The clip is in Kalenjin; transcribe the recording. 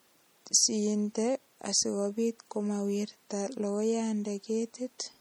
siinde sogopit komawirta logoyande ketit.